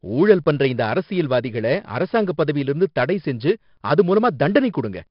ஊழல் பண்ற இந்த அரசியல்வாதிங்கள அரசாங்கப் பதவியில இருந்து தடைசெஞ்சு அது மூலமா தண்டனை கொடுங்க.